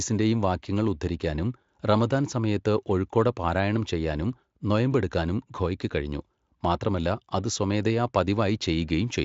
ഹദീസിന്റെയും വാക്യങ്ങൾ ഉദ്ധരിക്കാനും റമദാൻ സമയത്ത് ഒഴുക്കോടെ പാരായണം ചെയ്യാനും നൊയമ്പെടുക്കാനും ഖോയ്ക്ക് കഴിഞ്ഞു, മാത്രമല്ല അത് സ്വമേധയാ പതിവായി ചെയ്യുകയും